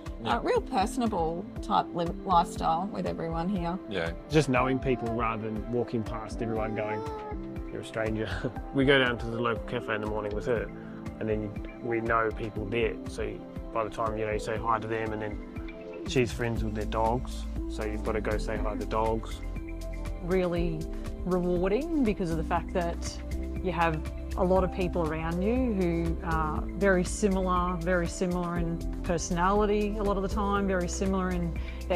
yeah. uh, real personable type lifestyle with everyone here. Yeah. Just knowing people rather than walking past everyone going, you're a stranger. we go down to the local cafe in the morning with her and then we know people there. So by the time, you know, you say hi to them and then she's friends with their dogs. So you've got to go say hi to the dogs. Really rewarding because of the fact that you have a lot of people around you who are very similar, very similar in personality a lot of the time, very similar in their